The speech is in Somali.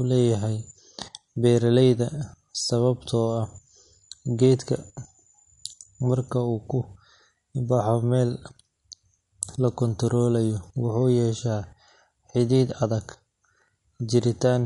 leeyahay beeraleyda sababtoo ah geedka marka uu ku baxo meel la kontoroolayo wuxuu yeeshaa xidid adag, jiritaan